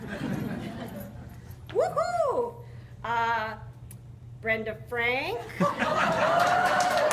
Woohoo! Uh, Brenda Frank.